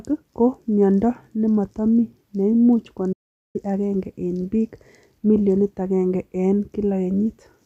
ko miondoo nematami neimuch konam chii agenge eng piik milionit agenge eng kila kenyit.